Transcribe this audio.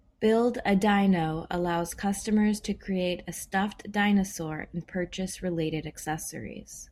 Build-A-Dino allows customers to create a stuffed dinosaur and purchase related accessories.